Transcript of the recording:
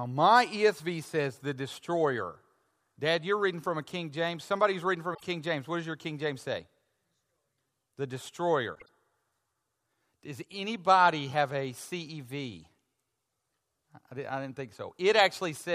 my ESV says the destroyer. Dad, you're reading from a King James. Somebody's reading from a King James. What does your King James say? The destroyer. Does anybody have a CEV? I didn't think so. It actually says